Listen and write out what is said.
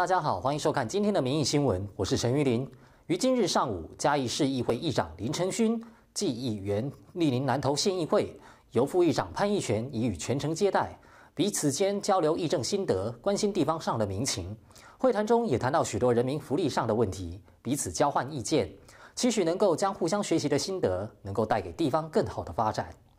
家好，欢迎收看今天的《民意新闻》，我是陈玉林。于今日上午，嘉义市议会议长林承勋、暨议员莅临南投县议会，由副议长潘义全予以全程接待，彼此间交流议政心得，关心地方上的民情。会谈中也谈到许多人民福利上的问题，彼此交换意见，期许能够将互相学习的心得，能够带给地方更好的发展。